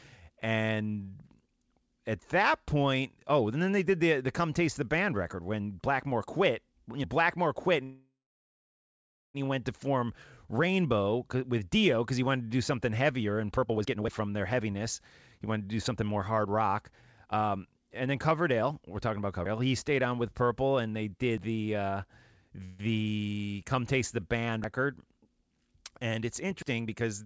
and. At that point, oh, and then they did the the "Come Taste the Band" record when Blackmore quit, you Blackmore quit and he went to form Rainbow with Dio because he wanted to do something heavier, and Purple was getting away from their heaviness. He wanted to do something more hard rock. Um, and then Coverdale, we're talking about Coverdale. He stayed on with Purple, and they did the uh, the Come Taste the Band record. And it's interesting because